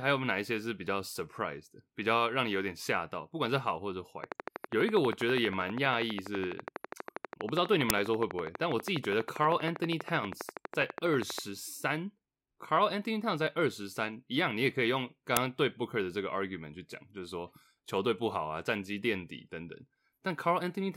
还有哪一些是比较 surprise 的，比较让你有点吓到，不管是好或者坏。有一个我觉得也蛮讶异是。我不知道对你们来说会不会，但我自己觉得 c a r l Anthony Towns 在二十三 c a r l Anthony Towns 在二十三一样，你也可以用刚刚对 Booker 的这个 argument 去讲，就是说球队不好啊，战绩垫底等等。但 c a r l Anthony